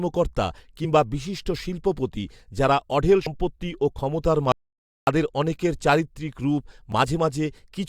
কর্মকর্তা কিংবা বিশিষ্ট শিল্পপতি যারা অঢেল সম্পত্তি ও ক্ষমতার তাদের অনেকের চারিত্রিক রুপ মাঝে মাঝে কিছু